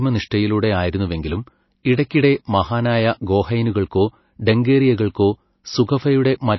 ആദിമനിഷ്ഠയിലൂടെയായിരുന്നുവെങ്കിലും ഇടയ്ക്കിടെ മഹാനായ ഗോഹൈനുകൾക്കോ ഡംഗേറിയകൾക്കോ സുകഫയുടെ